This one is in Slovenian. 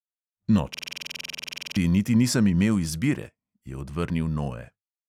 "No, niti nisem imel izbire," je odvrnil noe.